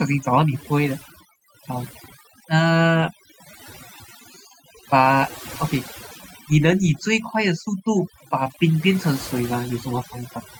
小心找到你会的。好，那把 OK，你能以最快的速度把冰变成水吗？有什么方法？